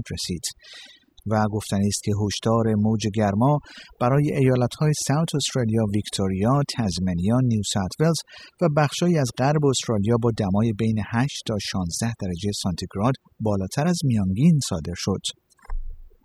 رسید و گفتنی است که هشدار موج گرما برای ایالت‌های ساوت استرالیا، ویکتوریا، تزمنیا، نیو ساوت ویلز و بخشهایی از غرب استرالیا با دمای بین 8 تا 16 درجه سانتیگراد بالاتر از میانگین صادر شد.